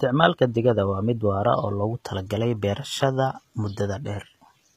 Isticmaalka digada waa mid waara oo loogu talagalay beerashada muddada dheer.